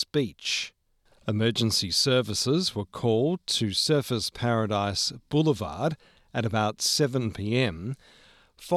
beach. Emergency services were called to Surfers Paradise Boulevard at about 7 pm